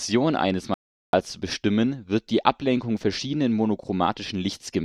eines Materials zu bestimmen, wird die Ablenkung verschiedenen monochromatischen Lichts